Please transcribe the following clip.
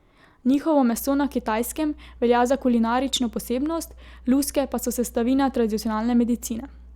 Njihovo meso na Kitajskem velja za kulinarično posebnost, luske pa so sestavina tradicionalne medicine.